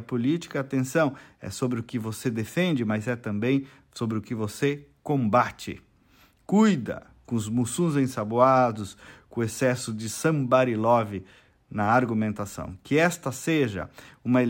política, atenção, é sobre o que você defende, mas é também sobre o que você combate cuida com os mussuns ensaboados, com o excesso de sambarilove na argumentação. Que esta seja uma